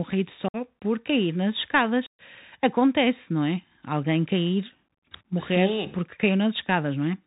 morrido só por cair nas escadas. Acontece, não é? Alguém cair, morrer Sim. porque caiu nas escadas, não é?